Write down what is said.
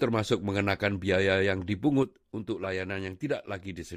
termasuk mengenakan biaya yang dipungut untuk layanan yang tidak lagi